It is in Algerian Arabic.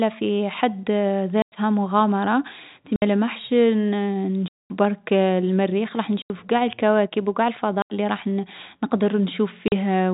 في حد ذاتها مغامرة. تسما ماحش ن- نشوف برك المريخ، رح نشوف قاع الكواكب و قاع الفضاء لي راح ن- نقدر نشوف فيه